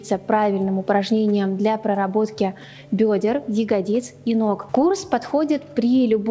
правильным упражнениям для проработки бедер, ягодиц, ягодиц и ног. Курс подходит при любом